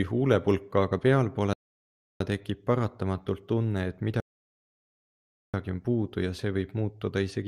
huulepulka aga peal pole, tekib paratamatult tunne, et midagi on puudu ja see võib muutuda isegi